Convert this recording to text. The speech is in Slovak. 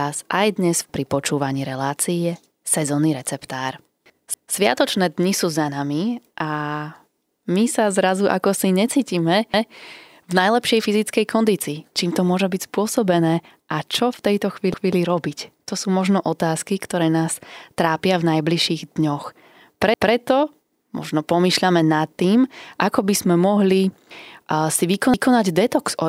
vás aj dnes pri počúvaní relácie Sezónny receptár. Sviatočné dni sú za nami a my sa zrazu ako si necítime v najlepšej fyzickej kondícii. Čím to môže byť spôsobené a čo v tejto chvíli robiť? To sú možno otázky, ktoré nás trápia v najbližších dňoch. Preto možno pomýšľame nad tým, ako by sme mohli si vykonať detox